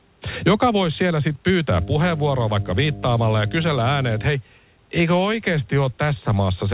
Joka voi siellä sitten pyytää puheenvuoroa vaikka viittaamalla ja kysellä ääneen, että hei, eikö oikeasti ole tässä maassa